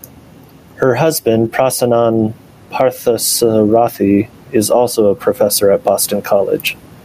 Her husband, Prasannan Parthasarathi is also a professor at Boston College.